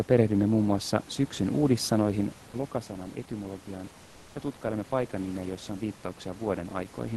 perehdymme muun muassa syksyn uudissanoihin, lokasanan etymologiaan ja tutkailemme paikan nimeä, joissa on viittauksia vuoden aikoihin.